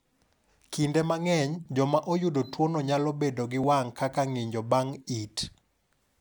Kinde mang’eny, joma oyudo tuwono nyalo bedo gi wang’ kaka ng’injo bang’ it.